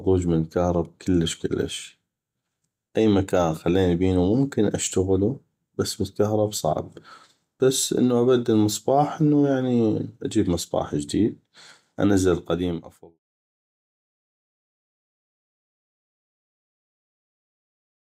اضوج من الكهرب كلش كلش أي مكان خليني بينو ممكن اشتغلو بس بالكهرب صعبي بس انو ابدل مصباح انو يعني اجيب مصباح جديد انزل القديم افرو وانزلو واشيل الجديد هم اخلينو